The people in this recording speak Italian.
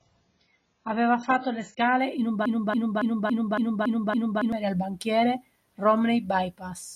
Aveva fatto le scale in un e al banchiere Romney Bypass